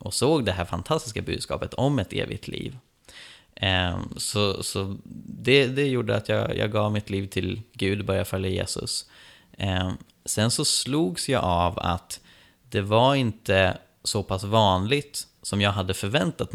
och såg det här fantastiska budskapet om ett evigt liv. Eh, så så det, det gjorde att jag, jag gav mitt liv till Gud, och började följa Jesus. Eh, Sen så slogs jag av att det var inte så pass vanligt som jag hade förväntat